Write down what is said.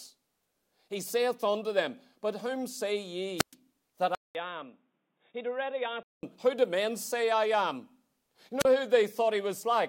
He saith unto them, But whom say ye that I am? He'd already asked them, Who do men say I am? You know who they thought he was like?